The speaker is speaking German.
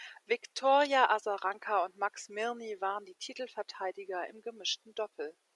Wiktoryja Asaranka und Max Mirny waren die Titelverteidiger im gemischten Doppel.